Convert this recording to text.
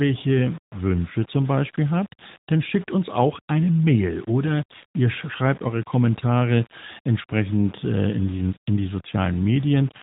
irgendwelche Wünsche zum Beispiel habt, dann schickt uns auch eine Mail oder ihr schreibt eure Kommentare entsprechend äh, in, diesen, in die sozialen Medien.